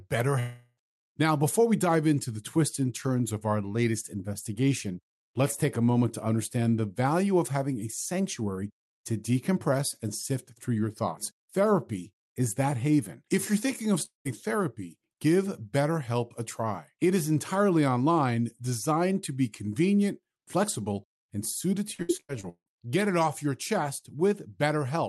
BetterHelp. Now, before we dive into the twists and turns of our latest investigation, let's take a moment to understand the value of having a sanctuary to decompress and sift through your thoughts. Therapy is that haven. If you're thinking of starting therapy, give BetterHelp a try. It is entirely online, designed to be convenient, flexible, and suited to your schedule. Get it off your chest with BetterHelp.